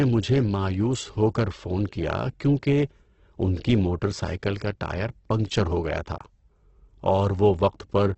مجھے مایوس ہو کر فون کیا کیونکہ ان کی موٹر سائیکل کا ٹائر پنکچر ہو گیا تھا اور وہ وقت پر